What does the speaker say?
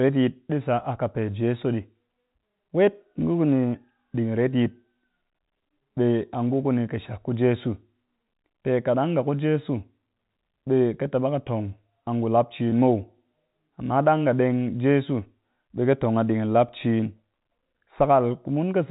retyit ɗi sa a ƙɨ pe jeso ɗii. Wet nguku ni ɗigin retyit ɓa ngu ku ni ƙɨshak ku jeso, pe kat ɗang nga ku jeso ɓe ƙɨ taba ƙɨ tong a ngu lap ciin muw, amma ɗang nga ɗeng jeso ɓe ƙɨ tong a ɗigin lap ciin. Sakal ku mun ƙɨ